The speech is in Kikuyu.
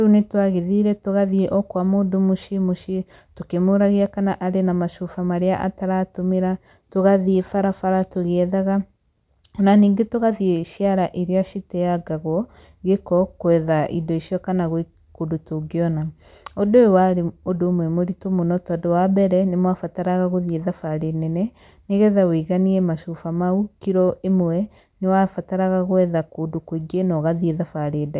Rĩu nĩ twagĩthire, tũgathiĩ o kwa mũndũ mũciĩ mũciĩ, tũkĩmũragia kana arĩ na macuba marĩa ataratũmĩra, tũgathiĩ barabara tũgĩethaga, ona ningĩ tũgathiĩ ciara irĩa citeangagwo gĩko gwetha indo icio kana gwĩ kũndũ tũngĩona. Ũndũ ũyũ warĩ ũndũ ũmwe mũritũ mũno, tondũ wa mbere nĩ mwabataraga gũthiĩ thabarĩ nene, nĩgetha wĩiganie macuba mau kiro ĩmwe, nĩ wabataraga gwetha kũndũ kũingĩ na ũgathiĩ thabarĩ